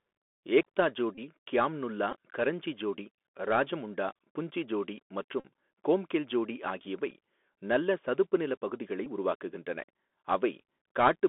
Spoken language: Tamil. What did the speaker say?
ஏக்தா ஜோடி, க்யாம் நுல்லா, கரஞ்சி ஜோடி, ராஜமுண்டா, புஞ்சி ஜோடி மற்றும் கோம்கெல் ஜோடி ஆகியவை நல்ல சதுப்பு நிலப் பகுதிகளை உருவாக்குகின்றன, அவை